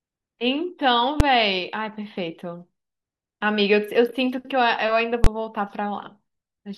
Então, véi. Ai, perfeito. Amiga, eu, eu sinto que eu, eu ainda vou voltar pra lá. A